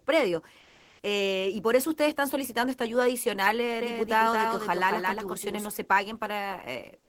predios. Eh, y por eso ustedes están solicitando esta ayuda adicional, diputado, de que ojalá las contribuciones no se paguen para que